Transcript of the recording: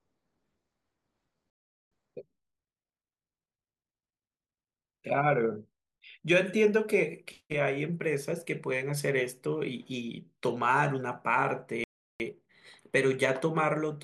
claro. Yo entiendo que, que hay empresas que pueden hacer esto y, y tomar una parte, pero ya tomarlo